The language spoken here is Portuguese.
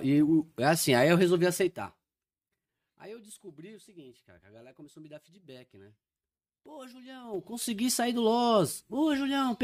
E é assim, aí eu resolvi aceitar. Aí eu descobri o seguinte, cara, que a galera começou a me dar feedback, né? Pô, Julião, consegui sair do los. Ô, Julião,